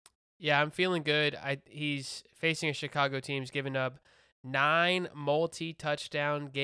Yeah, I'm feeling good. I he's facing a Chicago team's giving up nine multi touchdown